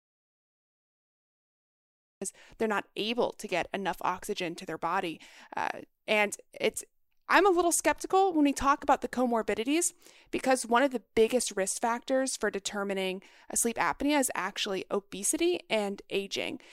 because they're not able to get enough oxygen to their body. Uh, and it's I'm a little skeptical when we talk about the comorbidities because one of the biggest risk factors for determining a sleep apnea is actually obesity and aging.